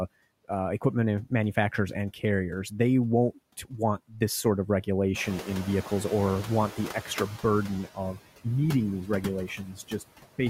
uh, equipment manufacturers and carriers. They won't want this sort of regulation in vehicles or want the extra burden of meeting these regulations, just